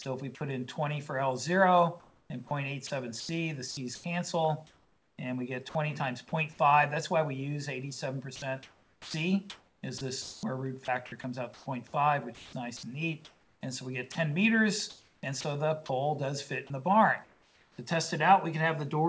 So if we put in 20 for L0 and 0.87C, the C's cancel, and we get 20 times 0.5. That's why we use 87% C, is this square root factor comes out to 0.5, which is nice and neat. And so we get 10 meters, and so the pole does fit in the barn. To test it out, we can have the doors